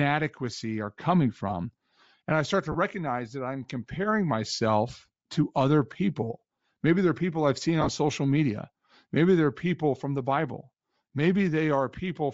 inadequacy are coming from. And I start to recognize that I'm comparing myself to other people. Maybe they're people I've seen on social media. Maybe they're people from the Bible. Maybe they are people